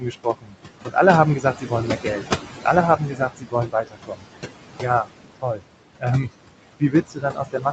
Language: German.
gesprochen. Und alle haben gesagt, sie wollen mehr Geld. Und alle haben gesagt, sie wollen weiterkommen. Ja, toll. Ähm, wie willst du dann aus der Masse